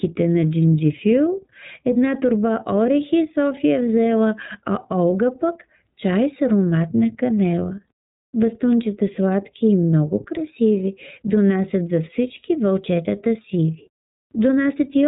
на джинджифил. Една турба орехи София взела, а Олга пък чай с ароматна канела. Бастунчета сладки и много красиви донасят за всички вълчетата сиви. Донасят и